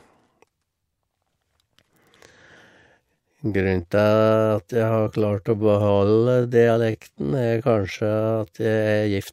Grunnen til at jeg har klart å beholde dialekten, er kanskje at jeg er gift